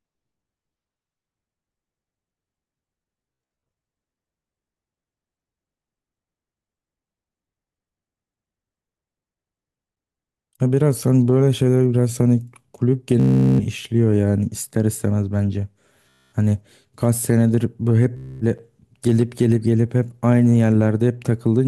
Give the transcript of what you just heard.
Ya Biraz hani böyle şeyler biraz hani kulüp genetiğine işliyor yani ister istemez bence. Hani kaç senedir bu hep böyle gelip gelip gelip hep aynı yerlerde hep takılınca